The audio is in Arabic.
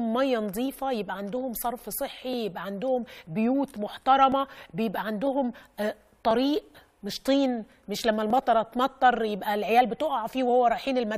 ميه نظيفه يبقى عندهم صرف صحي يبقى عندهم بيوت محترمه بيبقى عندهم آه، طريق مش طين مش لما المطره تمطر يبقى العيال بتقع فيه وهو رايحين